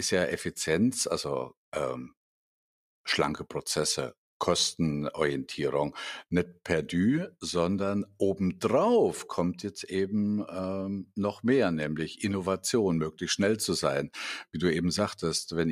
ist ja Effizienz, also ähm, schlanke Prozesse Kostenorientierung. Nicht perdu, sondern obendrauf kommt jetzt eben ähm, noch mehr, nämlich Innovation, möglichst schnell zu sein. Wie du eben sagtest, wenn